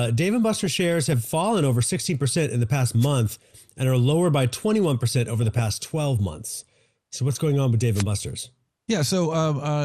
Dave and Buster shares have fallen over 16% in the past month and are lower by 21% over the past 12 months. So, what's going on with Dave and Buster's? Yeah, so uh, uh,